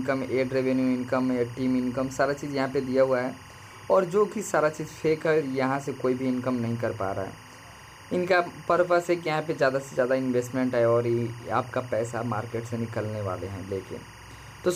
income ad revenue income ad team income सारा चीज़ यहाँ पे दिया हुआ है और जो कि सारा चीज़ फेक है और यहाँ से कोई भी इनकम नहीं कर पा रहा है इनका पर्पज़ है कि यहाँ पर ज़्यादा से ज़्यादा इन्वेस्टमेंट है और आपका पैसा मार्केट से निकलने वाले हैं लेके तो